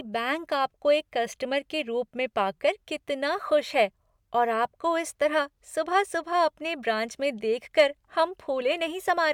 bank आपको एक customer के रूप में पाकर कितना खुश है और आपको इस तरह सुबह सुबह अपने ब्रांच में देखकर हम फूले नहीं समा